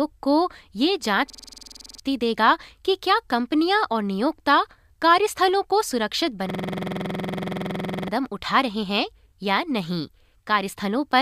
को ये जांच शक्ति देगा कि क्या कंपनियां और नियोक्ता कार्यस्थलों को सुरक्षित कदम उठा रहे हैं या नहीं कार्यस्थलों पर